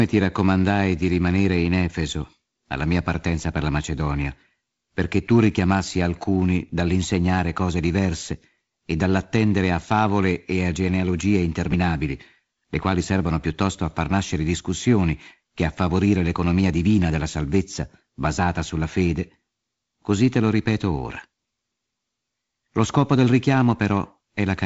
ti raccomandai di rimanere in Efeso alla mia partenza per la Macedonia, perché tu richiamassi alcuni dall'insegnare cose diverse e dall'attendere a favole e a genealogie interminabili, le quali servono piuttosto a far nascere discussioni che a favorire l'economia divina della salvezza basata sulla fede, così te lo ripeto ora. Lo scopo del richiamo però è la